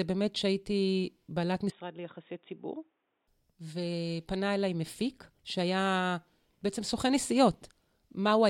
באמת שהייתי בעלת משרד ליחסי ציבור, ופנה אליי מפיק, שהיה בעצם סוכן נסיעות. מה הוא